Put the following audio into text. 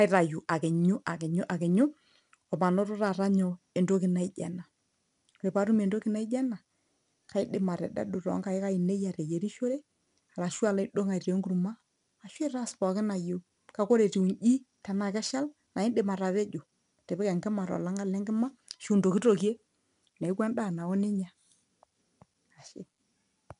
kaitayu akinyu akinyu akinyu omanoto taata nyoo entoki naijo ena ore paatum entoki naijo ena kaidim atededu tonkaik ainei ateyiwerishore arashu alo aidong aitaa enkurma ashu aitaas pookin nayieu kake ore etiu inji tenaa keshal naa indim atapejo atipika enkima tolang'at lenkima ashu intokitokie neeku endaa nawo ninyia ashe.